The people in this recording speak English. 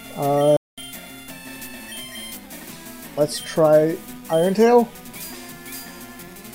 Uh, let's try Iron Tail.